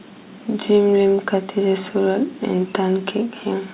Jim Lim Khatijah and Tan Kek Hiang